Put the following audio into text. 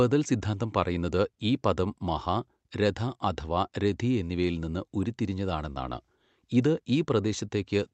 ബദൽ സിദ്ധാന്തം പറയുന്നത് ഈ പദം മഹാ, രഥ അഥവാ രഥി എന്നിവയിൽ നിന്ന് ഉരുത്തിരിഞ്ഞതാണെന്നാണ്, ഇത് ഈ പ്രദേശത്തേക്ക്